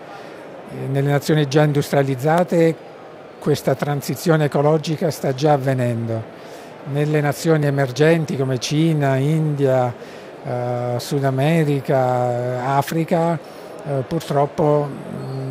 Eh, nelle nazioni già industrializzate questa transizione ecologica sta già avvenendo nelle nazioni emergenti come Cina, India, eh, Sud America, Africa, eh, purtroppo mh, mm,